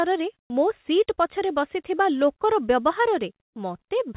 ମୋ' ସି'ଟ୍ ପଛରେ ବସିଥିବା ଲୋକର ବ୍ୟବହାରରେ ମତେ